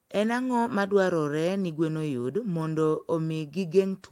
En ang'o madwarore ni gwen oyud mondo omi gigeng'